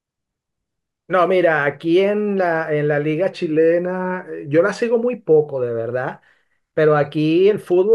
No, mira, aquí en la, en la liga chilena, eh, yo la sigo muy poco, de verdad, pero aquí el fútbol